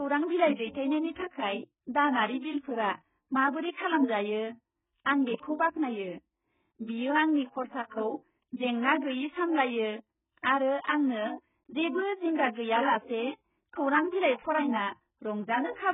खौरां बिलाइ दैथायनायनि थाखाय दानारि बिलफोरा माबोरै खालामजायो, आं बेखौ बाख्नायो। बियो आंनि खर्साखौ जेंना गैयै सामलायो आरो आंनो जेबो जिंगा गैयालासे खौरां बिलाइ फरायना रंजानो